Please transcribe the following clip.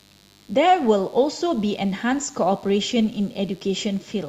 there will also be enhanced cooperation in education field